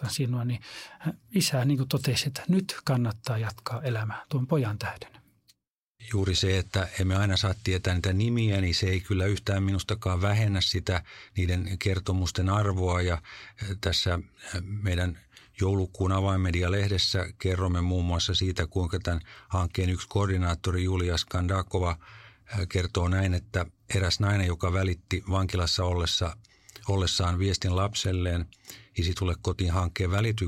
sinua, niin isä niin kuin totesi, että nyt kannattaa jatkaa elämää tuon pojan tähden. Juuri se, että emme aina saa tietää niitä nimiä, niin se ei kyllä yhtään minustakaan vähennä sitä niiden kertomusten arvoa. Ja eh, tässä eh, meidän joulukuun avainmedialehdessä kerromme muun muassa siitä, kuinka tämän hankkeen yksi koordinaattori Julia Skandakova eh, kertoo näin, että eräs nainen, joka välitti vankilassa ollessa – ollessaan viestin lapselleen Isi tulee kotiin hankkeen